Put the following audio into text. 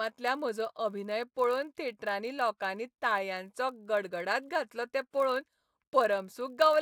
म्हजो अभिनय पळोवन थेटरांत लोकांनी ताळयांचो गडगड घातलो तें पळोवन परमसूख गावलें